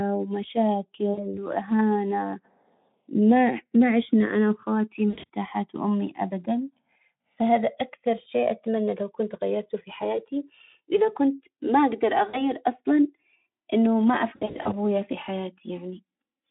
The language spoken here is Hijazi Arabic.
ومشاكل واهانة. ما ما عشنا انا وخواتي مرتاحات وامي ابدا. فهذا اكثر شيء اتمنى لو كنت غيرته في حياتي. اذا كنت ما اجدر اغير اصلا انه ما افقد ابويا في حياتي يعني.